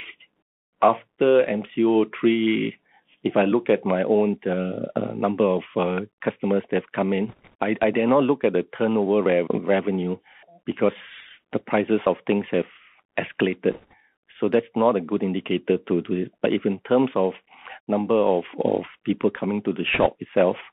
After MCO three, if I look at my own uh, uh, number of uh, customers that have come in, I, I did not look at the turnover revenue because the prices of things have escalated. So that's not a good indicator to do it. But if in terms of number of, of people coming to the shop itself,